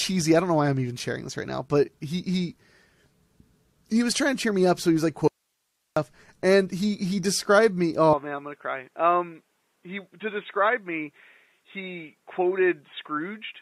cheesy. I don't know why I'm even sharing this right now. But he he he was trying to cheer me up, so he was like quoting stuff. And he he described me. Oh man, I'm gonna cry. Um, he to describe me, he quoted Scrooged